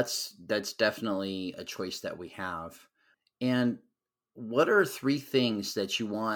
that's that's definitely a choice that we have. And what are three things that you